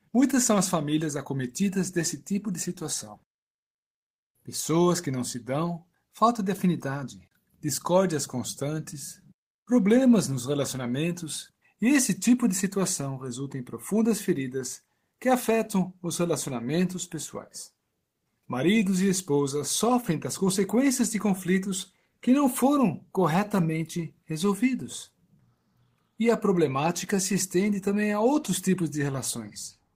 Muitas são as famílias acometidas desse tipo de situação. Pessoas que não se dão, falta de afinidade, discórdias constantes, problemas nos relacionamentos, e esse tipo de situação resulta em profundas feridas que afetam os relacionamentos pessoais. Maridos e esposas sofrem das consequências de conflitos que não foram corretamente resolvidos. E a problemática se estende também a outros tipos de relações